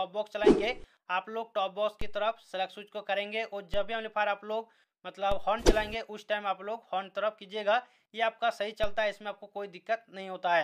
top box चलाएंगे आप लोग टॉप बॉक्स की तरफ सेलेक्ट स्विच को करेंगे और जब भी अम्लिफायर आप लोग मतलब हॉर्न चलाएंगे उस टाइम आप लोग हॉर्न तरफ कीजिएगा ये आपका सही चलता है इसमें आपको कोई दिक्कत नहीं होता है